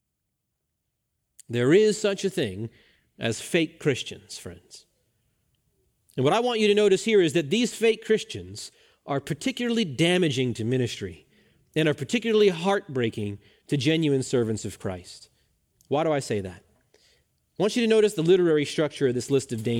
There is such a thing as fake Christians, friends. And what I want you to notice here is that these fake Christians are particularly damaging to ministry and are particularly heartbreaking to genuine servants of Christ. Why do I say that? I want you to notice the literary structure of this list of